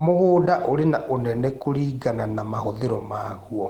Mũgũnda ũri na ũnene kũlingana na mahũthĩro maguo